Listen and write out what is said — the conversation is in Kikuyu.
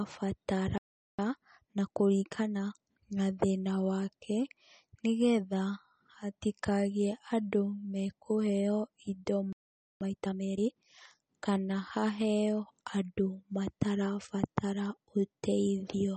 arabatara na kũringana na thĩna wake nĩgetha hatikagĩe andũ mekũheo indo maita mere kana haheo andũ marabatara ũteithio.